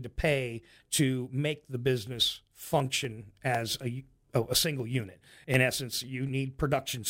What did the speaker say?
to pay to make the business function as a oh, a single unit. In essence, you need production